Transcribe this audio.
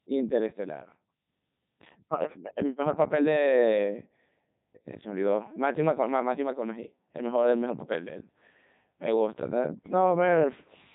Interestelar. El mejor papel de... eh, se me olvidó. Matthew McCona- Ma- Matthew McConaughey. El mejor, el mejor papel de él. Me gusta. ¿no? No, Merv.